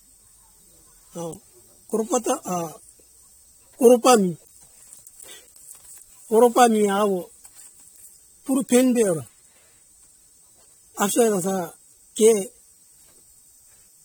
au koropata ar koropa mi koropa mi awo puru peimbe ora aseraja ke